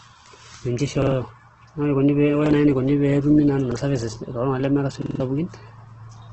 ninche ishooyo ore naai enikoni pee etumu nena services toltung'anak lemeeta isimuui sapukin